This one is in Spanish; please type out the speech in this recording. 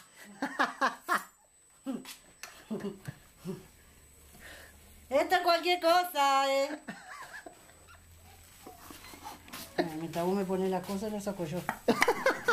esto es cualquier cosa, eh. Mientras vos me pones las cosas, lo saco yo.